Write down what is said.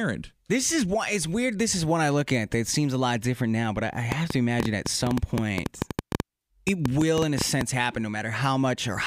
parent. This is why it's weird. This is what I look at. It seems a lot different now, but I, have to imagine at some point it will, in a sense, happen no matter how much or